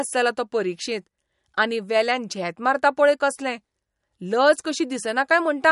जाला तो परिक्षेंत. आनी वेल्यान झेत मारता पळय कसले. लज कशी दिसना काय म्हणटा